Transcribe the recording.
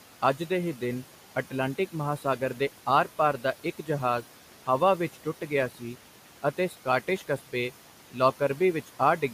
ਅੱਜ ਦੇ ਹੀ ਦਿਨ ਅਟਲਾਂਟਿਕ ਮਹਾਸਾਗਰ ਦੇ ਆਰ ਪਾਰ ਦਾ ਇੱਕ ਜਹਾਜ਼ ਹਵਾ ਵਿੱਚ ਟੁੱਟ ਗਿਆ ਸੀ ਅਤੇ ਸਕਾਟਿਸ਼ ਕਸਬੇ ਲੌਕਰਬੀ ਵਿੱਚ ਆ